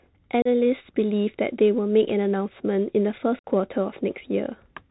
analysts believe that they will make an announcement in the first quarter of next year